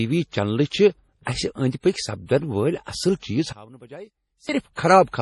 V چینلہٕ چھ اسہ أنٛدۍ پٔکۍ سپدن والۍ اصل چیز ہاونہٕ بجایہ صرف خراب